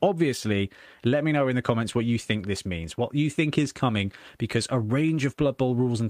obviously, let me know in the comments what you think this means, what you think is coming, because a range of Blood Bowl rules and